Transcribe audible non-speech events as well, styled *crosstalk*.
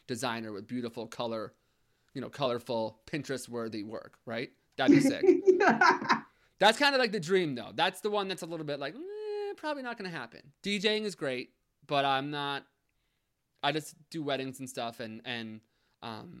designer with beautiful color, you know, colorful Pinterest worthy work, right? That'd be sick. *laughs* that's kind of like the dream though. That's the one that's a little bit like eh, probably not going to happen. DJing is great, but I'm not I just do weddings and stuff and and um